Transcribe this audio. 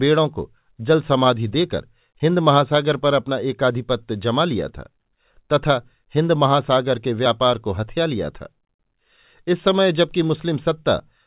बेड़ों को जल समाधि देकर हिंद महासागर पर अपना एकाधिपत्य जमा लिया था तथा हिंद महासागर के व्यापार को हथिया लिया था इस समय जबकि मुस्लिम सत्ता